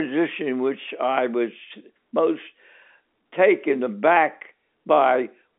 opposition which I was most taken aback by